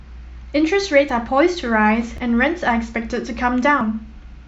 interest rates are poised to rise and rents are expected to come down